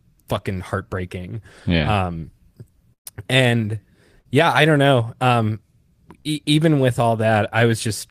fucking heartbreaking. Yeah. Um, and yeah, I don't know. Um, e- even with all that, I was just,